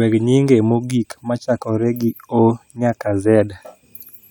weg nyinge mogik machakore gi O nyaka Z